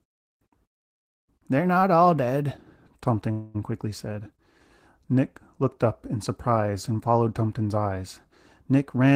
They're not all dead, Tompton quickly said. Nick looked up in surprise and followed Tompton's eyes. Nick ran